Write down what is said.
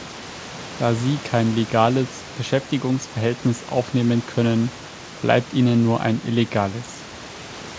Da sie kein legales Beschäftigungsverhältnis aufnehmen können, bleibt ihnen nur ein illegales.